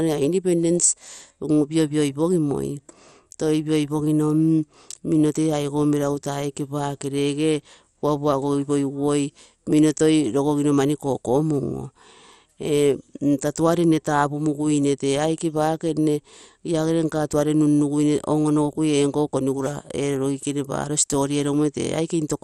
independence ogo pinpiopoginioi minno tee aigou meraguro, reegee puapuagoipogiguoi minno toi rogogino mani kokomun, ee, nta tuare nne tapumuguine tee aike pake lagere nkaa tuare nunnuguine on-onogoku eenkogo konigura ee roike paaro